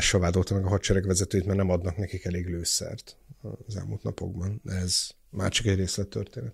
vádolta meg a hadsereg vezetőit, mert nem adnak nekik elég lőszert az elmúlt napokban. Ez már csak egy történet.